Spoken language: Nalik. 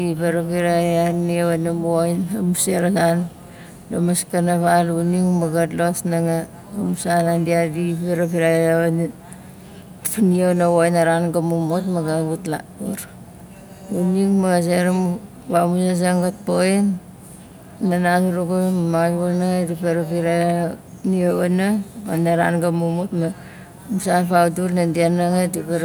varavirai ya nia wana mu woxin amu sera zan la maskana val xuning ma gat los nanga amu san nandia di varavirai ya wana fn- nia la woxin la ran ga mumut ma ga wat la- xur xuning ma a zera mu vamuzazang gat poxin nana zurugu ma mama zurugu nanga di varavirai ya nia wana pana ran ga mumut ma amusan faudul nandia nanga di